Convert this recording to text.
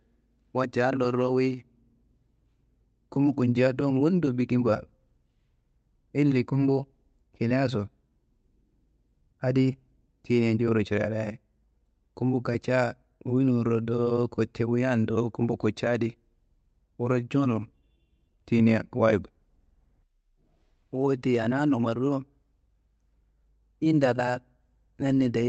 wote adi lorro wuyi, gumbu kutca nguddundo biki ba, ille gumbu kiliaso, adiyi tiyinian jowuro cirayi nayi, gumbu kuca, wunuro dowo kote wuyiando gumbu kutca adi, wuro jowuro tiyinia wayi, wote ana lamarro yinda la nanne dayei